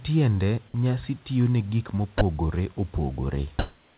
tiende, nyasi tiyo ne gik mopogore opogore,